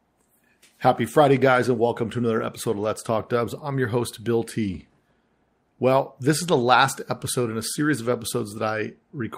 Happy Friday, guys, and welcome to another episode of Let's Talk Dubs. I'm your host, Bill T. Well, this is the last episode in a series of episodes that I